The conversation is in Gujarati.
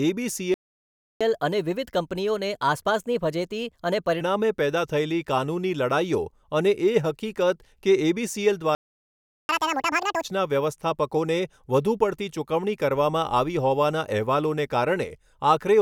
એબીસીએલ અને વિવિધ કંપનીઓને આસપાસની ફજેતી અને પરિણામે પેદા થયેલી કાનૂની લડાઈઓ અને એ હકીકત કે એબીસીએલ દ્વારા તેના મોટાભાગના ટોચના વ્યવસ્થાપકોને વધુ પડતી ચુકવણી કરવામાં આવી હોવાના અહેવાલોને કારણે આખરે